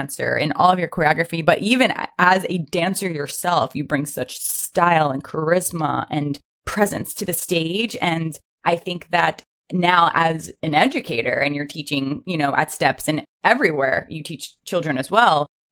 dancer in all of your choreography, but even as a dancer yourself, you bring such style and charisma and presence to the stage. And I think that now as an educator and you're teaching, you know, at steps and everywhere you teach children as well,